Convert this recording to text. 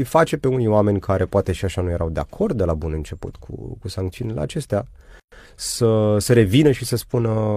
face pe unii oameni care poate și așa nu erau de acord de la bun început cu, cu sancțiunile acestea să, să revină și să spună